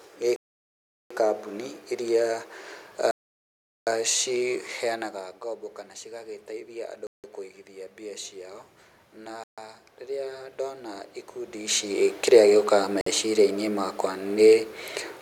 gĩkambuni iria ciheanaga ngombo kana cigagĩteithia andũ kũigithia mbia ciao, na rĩrĩa ndona ikundi ici kĩrĩa gĩũkaga meciria-inĩ makwa nĩ